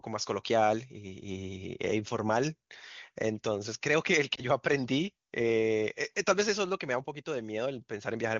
poco más coloquial y, y- e informal. Entonces, creo que el que yo aprendí, eh, eh, eh, tal vez eso es lo que me da un poquito de miedo el pensar en viajar en